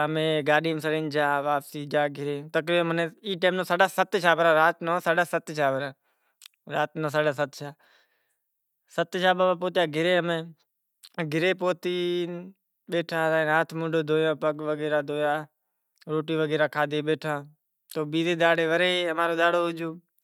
بیٹھلو تو موں رو ہاڑو سے تو میں بوٹ اتاریو تو تاڑیو ریو تو میں کیدہو کرے شوں رو۔ ٹھیک سے تو بابا تھوڑی دیر تھی تو نیٹھ پہری گیا باہرے پسے بئے ٹے منٹ بیشے وڑے ٹیم پیریڈ ہوئے تو زانڑو پڑے واپسی ائیں باراتی زکو ہتو کافی وسارا نیہرے گیا باہر تو ایئاں نیں آہستے آہستے روانو کریو تو موں ماں ری لاڈی روتی روتی آوی تو ڈوشیں تو شوں ویواہ تھے تو ویواہ ماں اوں ئی روشیں تو رات نا ست تھیا